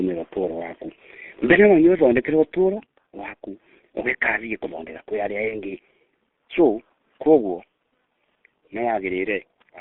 uturo waku. Mbele nwanginua wi thondekere uturo waku, ugika thii kuthondeka kwi aria engi, so, koguo niwagirire,